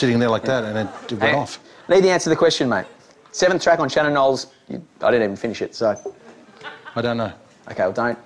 sitting there like yeah. that and it, it went off. Need the answer to the question, mate. Seventh track on Shannon Noll's. You, I didn't even finish it, so. I don't know. Okay, well, don't